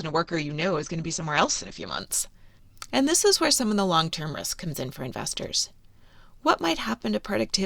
in a worker you know is going to be somewhere else in a few months? And this is where some of the long term risk comes in for investors. What might happen to productivity